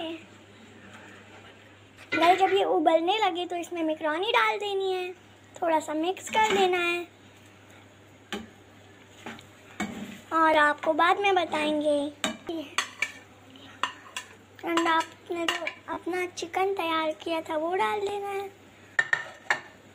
से भाई जब ये उबलने लगे तो इसमें मिक्रोनी डाल देनी है थोड़ा सा मिक्स कर देना है और आपको बाद में बताएंगे एंड आपने जो तो अपना चिकन तैयार किया था वो डाल देना है